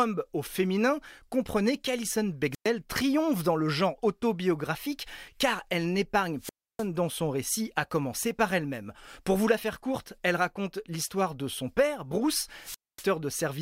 Crumb au féminin. Comprenez qu'Alison Bechdel triomphe dans le genre autobiographique car elle n'épargne dans son récit, à commencer par elle-même. Pour vous la faire courte, elle raconte l'histoire de son père, Bruce, directeur de service